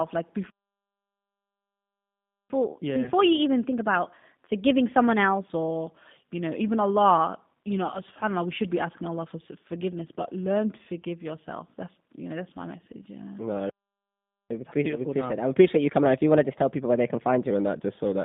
like before yeah. before you even think about forgiving someone else or you know even allah you know subhanallah we should be asking allah for forgiveness but learn to forgive yourself that's you know that's my message yeah no we, pre- we appreciate no. i appreciate you coming on if you want to just tell people where they can find you and that just so that